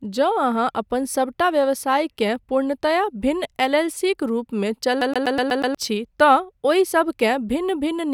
जँ अहाँ अपन सबटा व्यवसायकेँ पूर्णतया भिन्न एल.एल.सी.क रूपमे चलबैत छी तँ ओहि सबकेँ भिन्न भिन्न